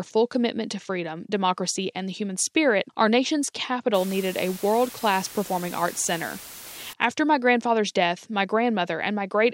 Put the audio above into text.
full commitment to freedom, democracy, and the human spirit, our nation's capital needed a world class performing arts center. After my grandfather's death, my grandmother and my great